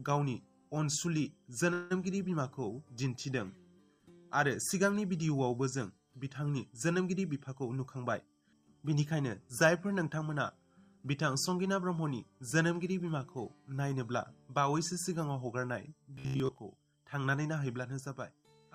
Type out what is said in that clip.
गावनि अनसुलि जोनोमगिरि बिमाखौ दिन्थिदों आरो सिगांनि भिडिअ'आवबो जों बिथांनि जोनोमगिरि बिफाखौ नुखांबाय बेनिखायनो जायफोर नोंथांमोना बिथां संगिना ब्रह्मनि जोनोमगिरि बिमाखौ नायनोब्ला बावैसो सिगाङाव हगारनाय भिडिअ'खौ थांनानै नायहैब्लानो जाबाय